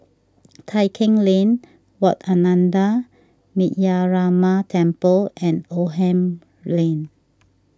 Tai Keng Lane Wat Ananda Metyarama Temple and Oldham Lane